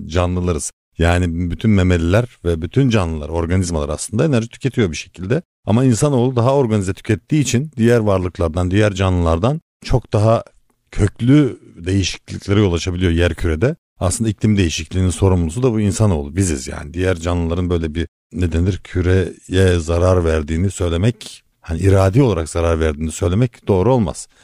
canlılarız. Yani bütün memeliler ve bütün canlılar, organizmalar aslında enerji tüketiyor bir şekilde. Ama insanoğlu daha organize tükettiği için diğer varlıklardan, diğer canlılardan çok daha köklü değişikliklere yol açabiliyor yer kürede. Aslında iklim değişikliğinin sorumlusu da bu insanoğlu biziz yani. Diğer canlıların böyle bir ne denir küreye zarar verdiğini söylemek hani iradi olarak zarar verdiğini söylemek doğru olmaz.